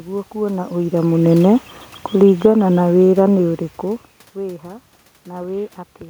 nĩguo kuona ũira mũnene kũringana na wĩra nĩũrĩkũ, wĩha, na wĩ-atĩa.